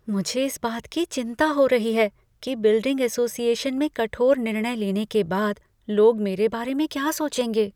मुझे इस बात की चिंता हो रही है कि बिल्डिंग एसोसिएशन में कठोर निर्णय लेने के बाद लोग मेरे बारे में क्या सोचेंगे।